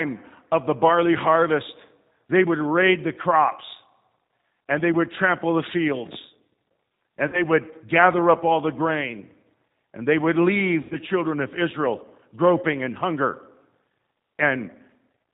of the barley harvest, they would raid the crops and they would trample the fields, and would gather up all the grain, and they would leave children of Israel groping in hunger and